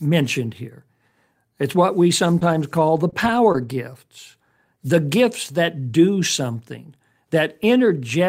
mentioned here. It's what we sometimes call the power gifts, the gifts that do something, that energetic